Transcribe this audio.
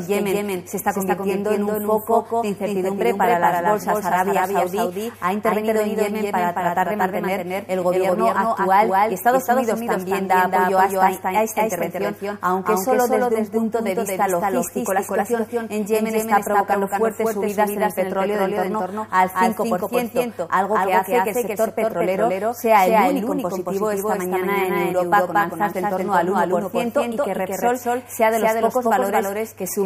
que Yemen se está convirtiendo en un foco de incertidumbre para las bolsas. Arabia Saudí ha intervenido en Yemen para tratar de mantener el gobierno actual y Estados Unidos también da apoyo a esta, a esta intervención, aunque solo desde un punto de vista logístico. La situación en Yemen está provocando fuertes subidas en el petróleo de en torno al 5%, algo que hace que el sector petrolero sea el único en positivo esta mañana en Europa, con alzas de en torno al 1% y que Repsol sea de los pocos valores que